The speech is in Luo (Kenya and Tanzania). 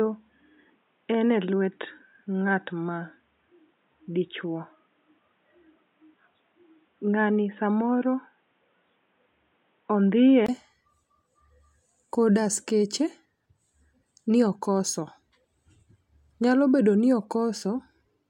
en e lwet ng'at ma dichuo. Ng'ani samoro ondhiye kod askeche ni okoso. Nyalo bedo ni okoso